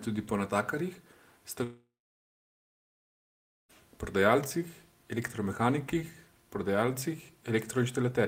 tudi po natakarjih, prodajalcih, elektromehanikih, prodajalcih, elektroinštalaterjih.